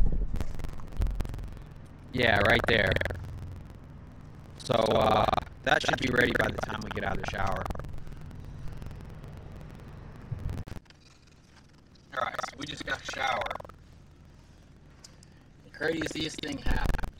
Yeah, right there. So uh, that should be ready by the time we get out of the shower. All right, so we just got a shower. The craziest thing happened.